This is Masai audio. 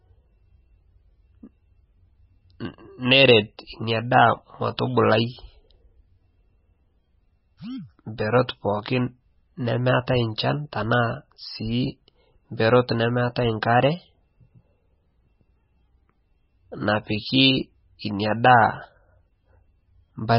neret inia daa motubulai mperot pookin nemeatai nchan tanaa sii mperot nemeatai nkaree napikii inia daah mparii